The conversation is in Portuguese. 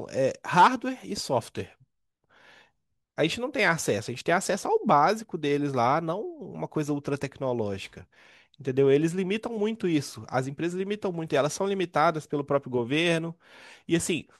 é hardware e software. A gente não tem acesso, a gente tem acesso ao básico deles lá, não uma coisa ultra tecnológica. Entendeu? Eles limitam muito isso. As empresas limitam muito, e elas são limitadas pelo próprio governo. E assim,